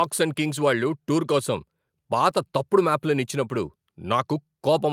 Cox and Kings వాళ్ళు tour కోసం పాత తప్పుడు మ్యాప్లను ఇచ్చినప్పుడు నాకు కోపం